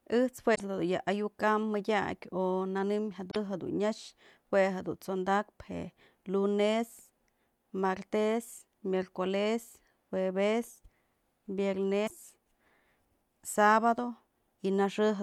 Ëjt's jue da dun ayu'uk am mëdyak o nanëm jedun nyax, jue jedun t'sondakpë je lunés, martés, miercolés, juevés, viernés, sabado y nëxë